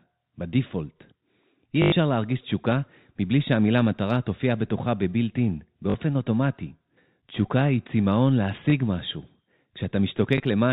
בדיפולט. אי אפשר להרגיש תשוקה מבלי שהמילה מטרה תופיע בתוכה בבילט אין, באופן אוטומטי. תשוקה היא צמאון להשיג משהו. כשאתה משתוקק למים,